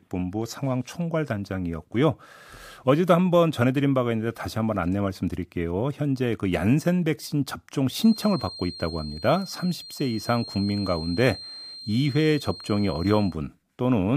상황총괄단장이었고요. 어제도 한번 전해드린 바가 있는데 다시 한번 안내 말씀드릴게요. 현재 그 얀센 백신 접종 신청을 받고 있다고 합니다. 30세 이상 국민 가운데 2회 접종이 어려운 분 또는